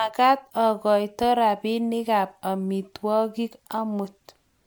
mamekat akoito robinikab amitwigik amut